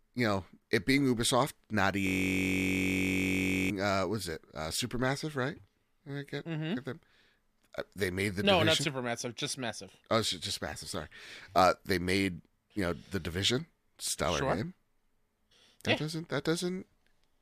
you know, it being Ubisoft, not EA. uh was it? Uh Supermassive, right? I get, mm-hmm. get them. Uh, they made the no, division. not super massive, just massive. Oh, just massive. Sorry, uh, they made you know the division stellar sure. game. That yeah. doesn't that doesn't